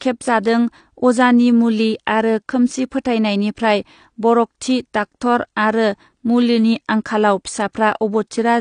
जादों अजानि मुलि आरो खोमसि फोथायनायनिफ्राइ बरगथि डाक्टर आरो मुलिनि आंखालाव फिसाफ्रा अबथिरा